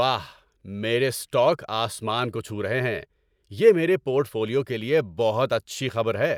واہ، میرے اسٹاک آسمان کو چھو رہے ہیں! یہ میرے پورٹ فولیو کے لیے بہت اچھی خبر ہے۔